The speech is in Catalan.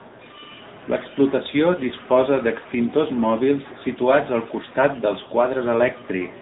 L'explotació disposa d'extintors mòbils situats al costat dels quadres elèctrics.